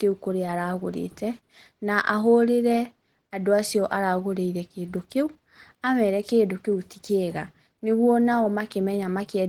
kĩu kũrĩa aragũrĩte na ahũrĩre andũ acio aragũrĩire kĩndũ kĩu, amere kĩndũ kĩu ti kĩega, nĩguo onao makĩmenya makĩendia